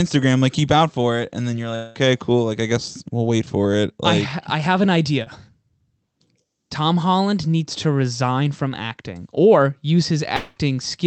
instagram like keep out for it and then you're like okay cool like i guess we'll wait for it like i, I have an idea tom holland needs to resign from acting or use his acting